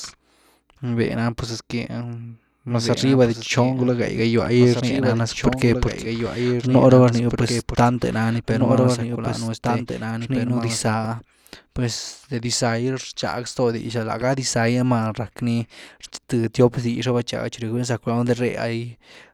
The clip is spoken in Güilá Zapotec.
véh-véh nany pues es que mas arriba de chon, gulá gái gagywa rnye nany por que-por que nú raba rni raba pues tanto nany per numá val rzacu lánu este rninu dixza, pues de dixza gy tchag zto dix’ah, láh gá dixza’ gy per numá rack ni th tiop xtix raba rchag velna za rzacu ndé ré’ah,